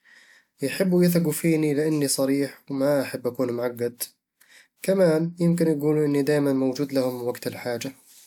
يحبوا يثقوا فيني لأنني صريح وما أحب أكون معقد كمان يمكن يقولوا إني دايمًا موجود لهم وقت الحاجة